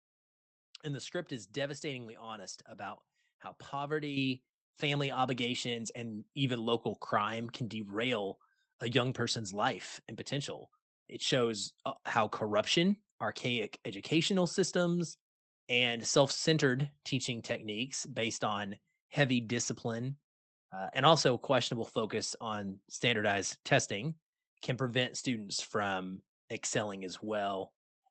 And the script is devastatingly honest about how poverty, family obligations, and even local crime can derail a young person's life and potential. It shows uh, how corruption, archaic educational systems, and self centered teaching techniques based on heavy discipline uh, and also questionable focus on standardized testing can prevent students from excelling as well.